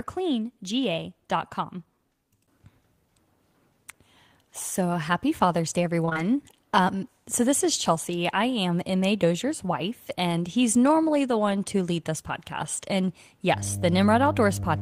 purecleanga.com. So happy Father's Day, everyone. Um, so, this is Chelsea. I am M.A. Dozier's wife, and he's normally the one to lead this podcast. And yes, the Nimrod Outdoors podcast